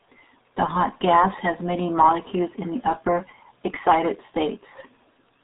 The hot gas has many molecules in the upper excited states.